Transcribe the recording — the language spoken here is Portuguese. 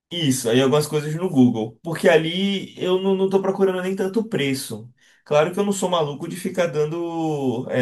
Isso, aí algumas coisas no Google. Porque ali eu não, não tô procurando nem tanto preço. Claro que eu não sou maluco de ficar dando